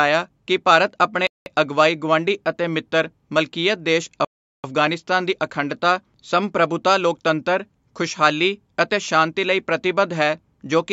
ਕਿ ਭਾਰਤ ਆਪਣੇ ਅਗਵਾਈ ਗੁਆਂਢੀ ਅਤੇ ਮਿੱਤਰ ਮਲਕੀਅਤ ਦੇਸ਼ ਅਫ਼ਗਾਨਿਸਤਾਨ ਦੀ ਅਖੰਡਤਾ, ਸੰਪ੍ਰਭੁਤਾ ਲੋਕਤੰਤਰ, ਖੁਸ਼ਹਾਲੀ ਅਤੇ ਸ਼ਾਂਤੀ ਲਈ ਪ੍ਰਤੀਬੱਧ ਹੈ ਜੋ ਕਿ